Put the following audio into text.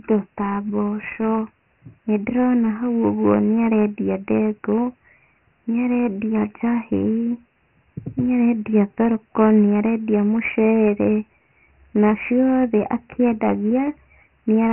indo ta mboco, nĩndĩrona hau ũguo nĩarendĩa ndengũ, nĩarendia njahĩ, nĩarendia thoroko, nĩarendia mũcere, na ciothe akĩendagia,